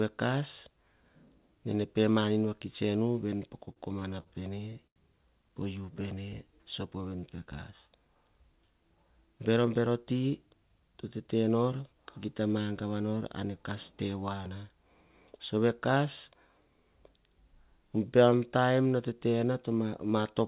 kas nene pe manin vakits nen po kokomana pene sopo pekas berobero ti to tete nor ka kita magavanor ane kas tevoana. Ubam bon no tetena ka matopo